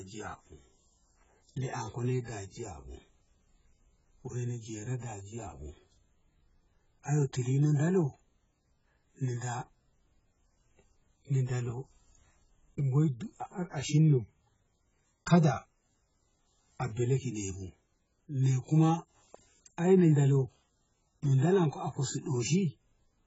dajiyabu le`en nan ke e dajiyabu woi ne jere dajiyabu ayo tili no dalo ni da ni dalo goi duk a ƙarƙashin no kada a bele ki nei bu ney kuma ai na dalo mu dalan ko faso ɗoshi